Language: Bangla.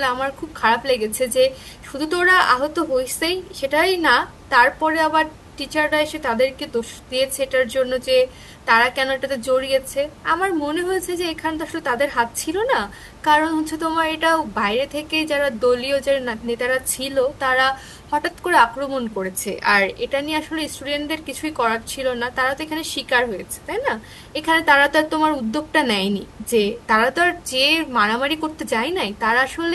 আমার খুব খারাপ লেগেছে যে শুধু তো ওরা আহত হয়েছেই সেটাই না তারপরে আবার টিচাররা এসে তাদেরকে দোষ দিয়েছে এটার জন্য যে তারা কেন এটাতে জড়িয়েছে আমার মনে হয়েছে যে এখানে তো আসলে তাদের হাত ছিল না কারণ হচ্ছে তোমার এটা বাইরে থেকে যারা দলীয় যারা না- নেতারা ছিল তারা হঠাৎ করে আক্রমণ করেছে আর এটা নিয়ে আসলে স্টুডেন্টদের কিছুই করার ছিল না তারা তো এখানে শিকার হয়েছে তাই না এখানে তারা তো আর তোমার উদ্যোগটা নেয়নি যে তারা তো আর যে মারামারি করতে যায় নাই তারা আসলে